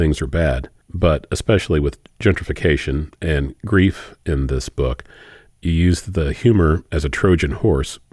things are bad. But especially with gentrification and grief in this book, you use the humor as a Trojan horse